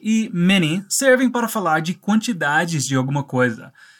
e many servem para falar de quantidades de alguma coisa.